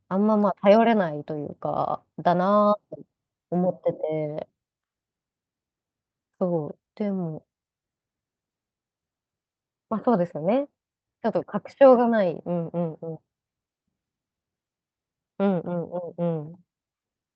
あんままあ頼れないというか、だなぁと思ってて、そう。でも、まあそうですよね。ちょっと確証がない。うんうんうん。うんうんうんうん。